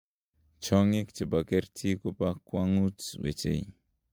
chionyink chipa kerti kupa kuangut wechei